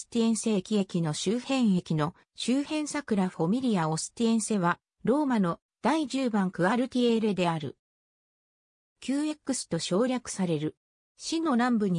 スティエンセ駅駅の周辺駅の周辺桜フォミリアオスティエンセは、ローマの第10番クアルティエーレである。QX と省略される。市の南部に